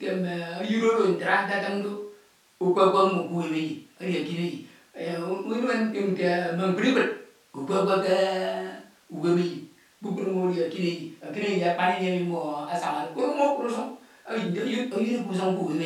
nte eyued oro ntra ntatin do ukwe kwe mmo ke uwemeyi edi ekineyi inuen nte mme nkudikud ukwu kwe ke uwemeyi kpukpru mme edi ekineyi. Ekineyi edi akpan ini eni mmo asan̄de korọ mmo ekud usun, nte eyiud, eyiud ikwe usun̄ ke uwemeyi,